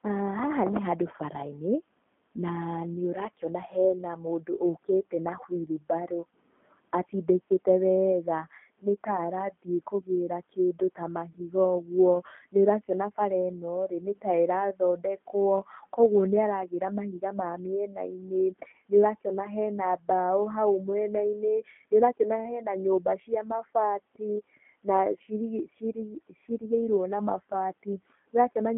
Haha nĩ handũ bara-inĩ na nĩ ũrakiona hena mũndũ ũkĩte na wheelbarrow atindĩkĩte wega nĩ ta arathiĩ kũgĩra kĩndũ ta mahiga ũguo. Nĩ ũrakiona bara ĩno nĩ ta ĩrathondekũo, kwoguo nĩ aragĩra mahiga ma mĩena-inĩ. Nĩ ũrakiona hena mbaũ hau mwena-inĩ, nĩ ũrakĩona hena nyũmba cia mabati na ciirigĩirũo na mabati. Nĩ ũrakĩona